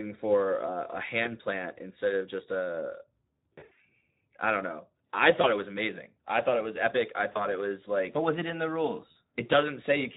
for a, a hand plant instead of just a. I don't know. I thought it was amazing. I thought it was epic. I thought it was like. But was it in the rules? It doesn't say you